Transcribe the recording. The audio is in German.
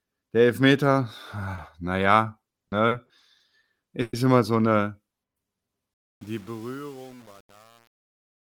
der Elfmeter, naja, ne, ist immer so eine. Die Berührung war da, ja.